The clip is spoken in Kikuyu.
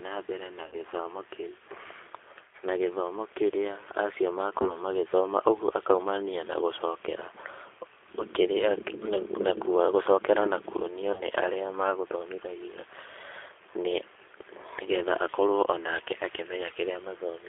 na mbere na gĩthomo kĩu, na gĩthomo kĩrĩa acio makorwo magĩthoma , ũgwo akaumania na gũcokera ,kĩrĩa gũcokera nakwonio nĩ arĩa megũthomithagio nĩgetha akorwo onake akĩmenya kĩrĩa mathomire,